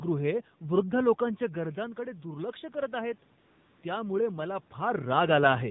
वृद्ध लोकांच्या गरजांकडे दुर्लक्ष करत आहेत त्यामुळे मला फार राग आला आहे.